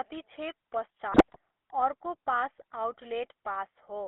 प्रतिक्षेपपश्चात् अर्को पास आउटलेट पास हो।